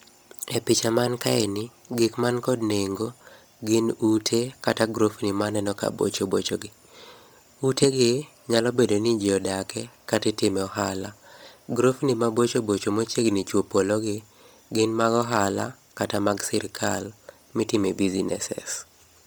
E picha mankae ni gik man kod nengo gin ute kata grofni maneno ka bocho bochogi. Utegi nyalo bedo ni jii odake kata itime ohala. Grofni mabocho bocho machiegni chuo polo gi, gin mag ohala, kata mag sirkal mitime businesses.